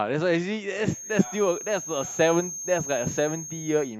that's why you see that's that's still that's a that's like a seventy year